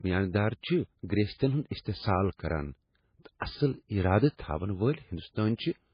درمیانہ دار چھ گرٛیستین ہنٛد استحصال کران تہٕ اصل ارادٕ تھاون وٲلۍ ہندوستٲنۍ چھ